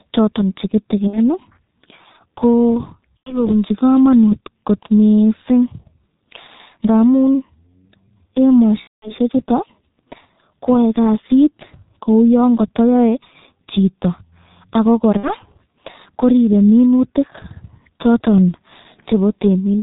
choton cheketeken, kikobunchi kamanut kot mising ,ngamun eng mashinishek choton koyae kasit kou yon katayae chito, ako koraa koribe minutik choton chepo temindet